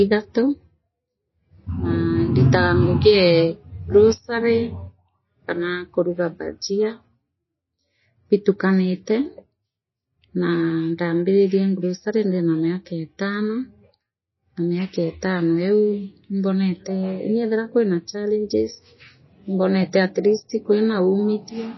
thaaithathi na ndiitaga ngugi ee groony kana kuruga bhajia biitukanite naa ndaambiririe groary ndira miakutano mlaketano au iimboneta nyeethira kwira challenges imbonete atleast kwira uumithio